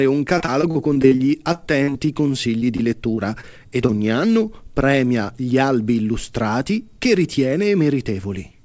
un catalogo con degli attenti consigli di lettura ed ogni anno premia gli albi illustrati che ritiene meritevoli.